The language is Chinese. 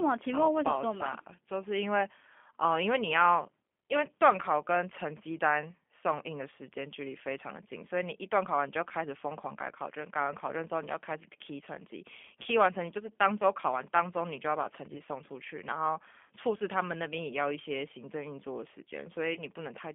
么期末为什么最忙？就是因为哦，因为你要因为段考跟成绩单。送印的时间距离非常的近，所以你一段考完你就开始疯狂改考卷，改完考卷之后你要开始 key 成绩，y 完成绩就是当周考完当周你就要把成绩送出去，然后促使他们那边也要一些行政运作的时间，所以你不能太